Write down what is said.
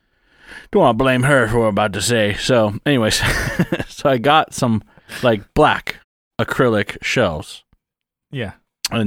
don't want to blame her for what I'm about to say. So, anyways, so I got some like black acrylic shelves, Yeah. And